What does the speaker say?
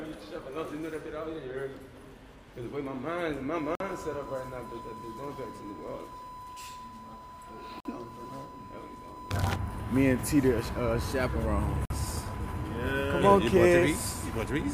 you knew that shit Because the way my mind, my set up right now, there's, that bitch going back to Me and T, are uh, chaperones. Yeah. Come on, you kids. You want to read?